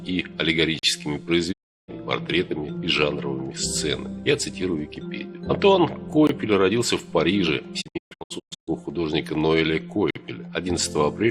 и аллегорическими произведениями, портретами и жанровыми сценами. Я цитирую Википедию. Антуан Койпель родился в Париже в семье французского художника Ноэля Койпеля 11 апреля